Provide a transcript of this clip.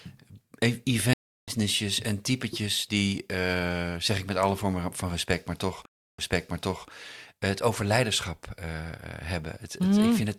e- event businessjes en typetjes die, eh, zeg ik met alle vormen van respect, maar toch het over leiderschap eh, hebben. Het, mhm. ik vind het,